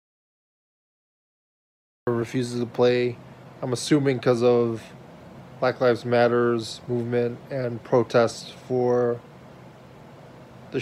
refuses to play. I'm assuming because of Black Lives Matters movement and protests for the